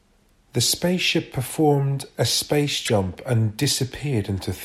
The space ship performed a space-jump and disappeared into thin